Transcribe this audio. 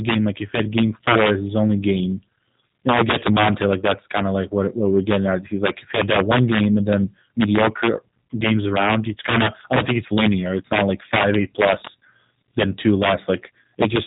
game, like if he had game four as his only game. And we get to Monte, like that's kind of like what what we're getting at. He's like if he had that one game and then mediocre games around, it's kind of I don't think it's linear. It's not like five A plus, then two less. Like it just